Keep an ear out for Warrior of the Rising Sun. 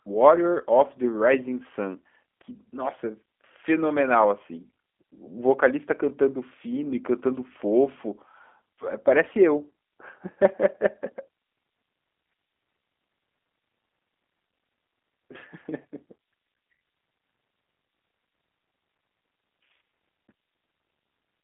Warrior of the Rising Sun, que, nossa, fenomenal, assim. O vocalista cantando fino e cantando fofo, é, parece eu.